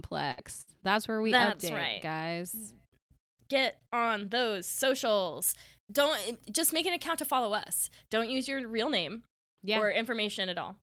Complex. That's where we That's update, right. guys. Get on those socials don't just make an account to follow us. Don't use your real name yeah. or information at all.